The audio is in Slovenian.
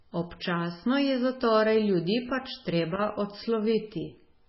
Občasno je zatorej ljudi pač treba odsloviti.